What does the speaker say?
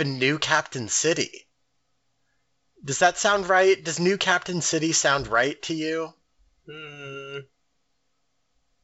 in New Captain City. Does that sound right? Does New Captain City sound right to you? Hmm.